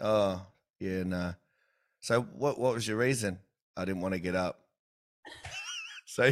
Oh yeah, no. So what what was your reason? I didn't want to get up. So